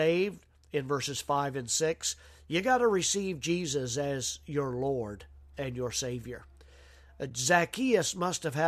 saved, in verses 5 and 6, you got to receive Jesus as your Lord and your Savior. Uh, Zacchaeus must have had